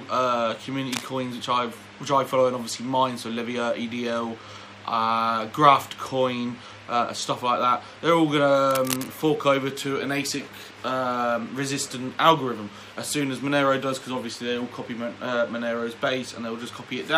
uh, community coins which, i which I follow and obviously mine, so Levia, EDL, uh, graft coin, uh, stuff like that. They're all going to um, fork over to an ASIC um, resistant algorithm as soon as Monero does, because obviously they all copy Mon uh, Monero's base and they'll just copy it